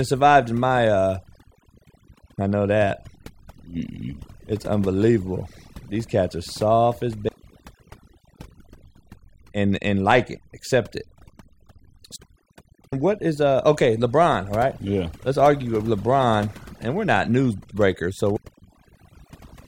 have survived in my uh, I know that. Mm-mm. It's unbelievable. These cats are soft as baby And and like it, accept it. So what is uh okay, LeBron, all right? Yeah. Let's argue with LeBron, and we're not newsbreakers, so we're start